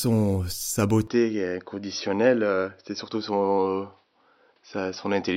son sa beauté conditionnelle, euh, c'est surtout son son